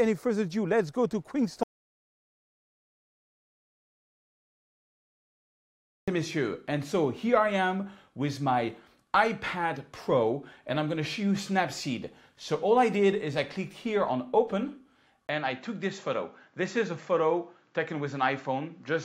any further ado, let's go to Queenstown, et messieurs. And so here I am with my iPad Pro, and I'm gonna show you Snapseed. So all I did is I clicked here on open, and I took this photo. This is a photo taken with an iPhone, just,